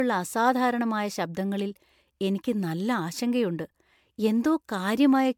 അസാധാരണമായ ശബ്‌ദങ്ങളിൽ എനിക്ക് നല്ല ആശങ്കയുണ്ട്, എന്തോ കാര്യമായ